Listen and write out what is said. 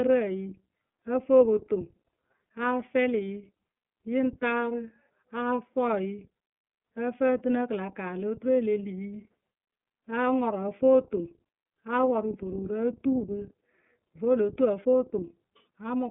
rǝ yǝ ǝ fǝ o po toŋ a fɛlɩ yǝ yǝ ŋ taarɨ a sɔɔ yǝ ǝ fǝ ǝ tɨnɨ wǝ́ kɨ la kaalɨ oturu e le li yǝ a ŋɔrɔ ǝ fǝ o toŋ a pɔrʊ vororǝ o tuu pǝ vǝ́ o lo tuu pǝ ǝ fǝ o toŋ a mɨ